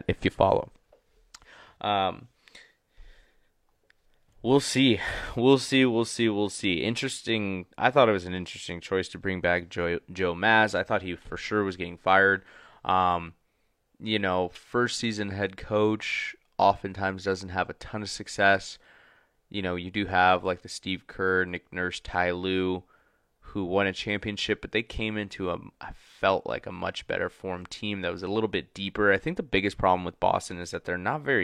if you follow. Um, We'll see. We'll see. We'll see. We'll see. Interesting. I thought it was an interesting choice to bring back Joe, Joe Maz. I thought he for sure was getting fired. Um, you know, first season head coach oftentimes doesn't have a ton of success. You know, you do have like the Steve Kerr, Nick Nurse, Ty Lue, who won a championship, but they came into a, I felt like a much better formed team that was a little bit deeper. I think the biggest problem with Boston is that they're not very